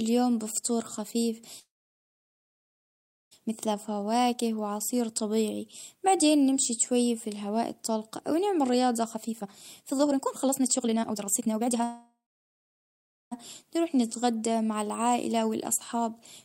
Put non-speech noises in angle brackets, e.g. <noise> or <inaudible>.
جراية بعد الفطور اه بعدين نطلع <hesitation> نجري أو نمارس نوع من أنواع الرياضة، اه باجي النهار اه نجضيه في نتعلم حاجة جديدة أو خدمة أو